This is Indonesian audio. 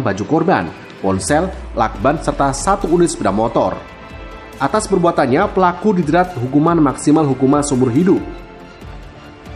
baju korban, ponsel, lakban, serta satu unit sepeda motor. Atas perbuatannya, pelaku dijerat hukuman maksimal hukuman seumur hidup